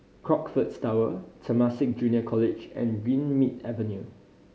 Crockfords Tower Temasek Junior College and Greenmead Avenue